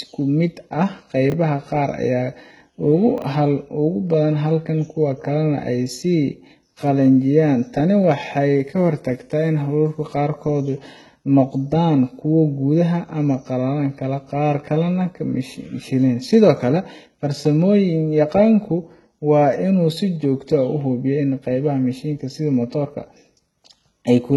isku mid ah, qaybaha qaar aanay uga gubin halka kuwa kale ay ka sii qalajinayaan. Tani waxay ka hortagtaa in hadhuudhka qaarkood noqdaan kuwo gubtay ama qallalan halka qaar kalena aan la shiilin. Sidoo kale, farsamoyaqaanku waa inuu si joogto ah u hubiyaa qaybaha mishiinka sida motor-ka,